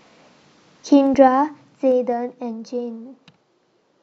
Kindra Zayden and Jayne